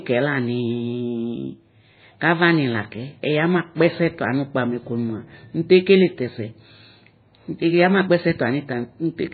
kɛ la niii kaʋani la kɛ, ɛya nakpɛɛɛtua nʋ kpa mɛ ko nu mua ntekele tɛsɛ eɛya makpɛɛɛ tuanita ntekele